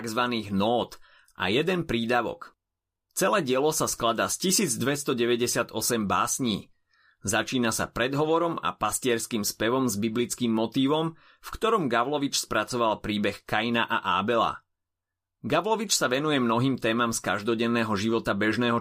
tzv. nót, a jeden prídavok, Celé dielo sa skladá z 1298 básní. Začína sa predhovorom a pastierským spevom s biblickým motívom, v ktorom Gavlovič spracoval príbeh Kaina a Ábela. Gavlovič sa venuje mnohým témam z každodenného života bežného